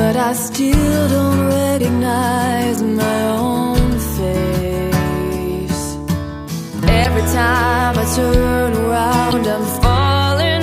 but I still don't recognize my own face. Every time I turn